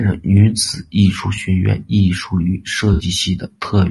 任女子艺术学院艺术与设计系的特邀